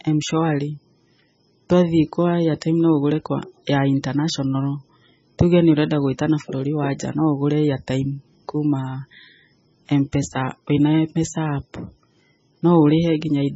M-shwari. Twathiĩ kwa airtime no ũgũre ya international. Tuge nĩ ũrenda gwĩtana bũrũri wa nja, no ũgũre airtime kuma Mpesa, wĩna Mpesa app. No ũrĩhe nginya